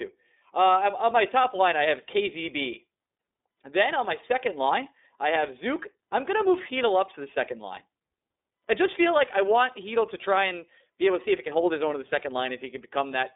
to. Uh, on my top line, I have KZB. Then on my second line, I have Zook. I'm going to move Chytil up to the second line. I just feel like I want Chytil to try and be able to see if he can hold his own in the second line, if he can become that